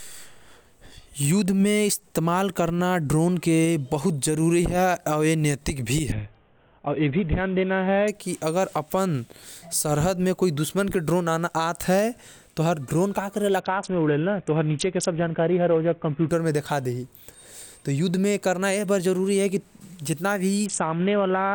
ड्रोन के इस्तेमाल नैतिक हवे काबर की ए हर उपरे से सबमन नजर राखथे। जेकर से दुश्मन कहा छुपिस है अउ का करत